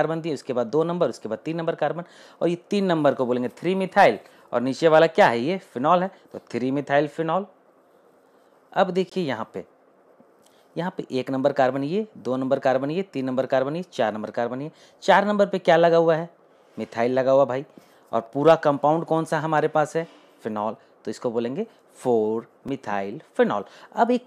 carbon दिए उसके बाद दो नंबर उसके बाद तीन नंबर कार्बन और ये तीन नंबर को बोलेंगे थ्री मिथाइल और नीचे वाला क्या है ये फिनॉल है तो थ्री मिथाइल फिनॉल अब देखिए यहाँ पे यहाँ पे एक नंबर कार्बन ये दो नंबर कार्बन ये तीन नंबर कार्बन ये चार नंबर कार्बन ये चार नंबर पे क्या लगा हुआ है मिथाइल लगा हुआ भाई और पूरा कंपाउंड कौन सा हमारे पास है फिनॉल तो इसको बोलेंगे फोर मिथाइल फेनॉल अब एक